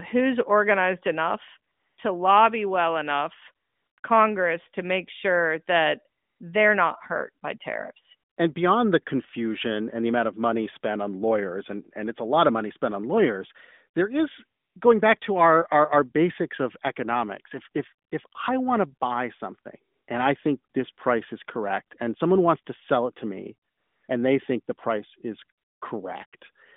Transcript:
who's organized enough to lobby well enough Congress to make sure that they're not hurt by tariffs. And beyond the confusion and the amount of money spent on lawyers, and, and it's a lot of money spent on lawyers, there is going back to our, our, our basics of economics. If, if, if I want to buy something and I think this price is correct, and someone wants to sell it to me and they think the price is correct,